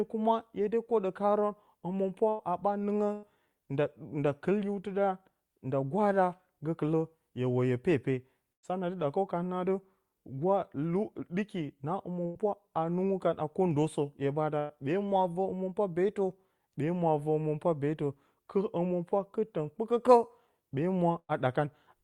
hye dɨ kwoɗǝ karǝn, hǝmɨnpwa haa ɓa nɨngǝn nda kɨl hiwtɨ da, nda gwa da. Gǝkɨlǝ hye woyo pepe. sa na dɨ ɗakǝw kan nǝ atɨ, ɗɨki na hǝmɨnpwa haa nɨngu kan a ndo sǝ hye ɓa ɗa. Ɓe mwa a vǝ hǝmɨnpwa beetǝ, ɓe mwa a vǝ hǝmɨnpwa beetǝ. ɨl hǝmɨnpwa kɨttǝn kpǝkǝkǝ. Ɓe mwa a ɗakan